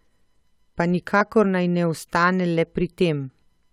Pa nikakor naj ne ostane le pri tem.